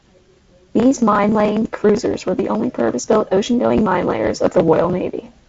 These "minelaying cruisers" were the only purpose-built oceangoing minelayers of the Royal Navy.